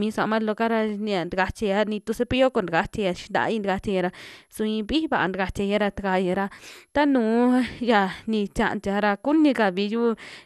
mi sama loo'ka ra nia takatiaia, ni tu cepillo koo takatiaia xii ntai takatiaia ra su i'in viji vaa takatiaia ra takaia ra, tanuu ya nitiantia ra kuni kaviyu